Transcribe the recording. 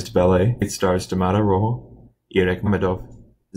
ballet, it starsTamara Rojo, Irek Mukhamedov,